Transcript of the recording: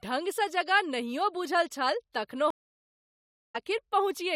ढङ्गसँ जगह नहियो बूझल छल तखनो आखिर पहुँचिए